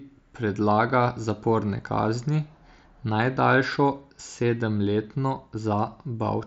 predlaga zaporne kazni, najdaljšo, sedemletno za